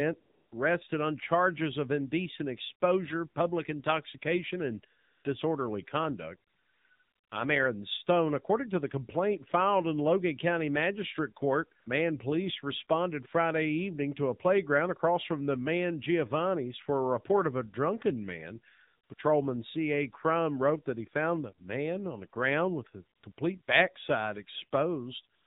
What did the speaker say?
arrested on charges of indecent exposure, public intoxication, and disorderly conduct. I'm Aaron Stone. According to the complaint filed in Logan County Magistrate Court, Man police responded Friday evening to a playground across from the Man Giovanni's for a report of a drunken man. Patrolman C.A. Crumb wrote that he found the man on the ground with his complete backside exposed.